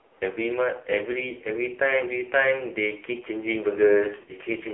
every month every every time every time they keep changing burgers keep